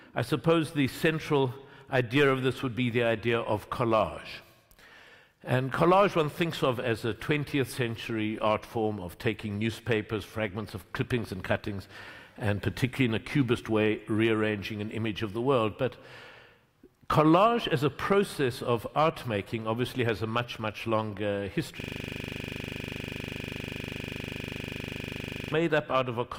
I suppose the central idea of this would be the idea of collage. And collage one thinks of as a 20th century art form of taking newspapers, fragments of clippings and cuttings, and particularly in a cubist way, rearranging an image of the world. But collage as a process of art making obviously has a much, much longer history. made up out of a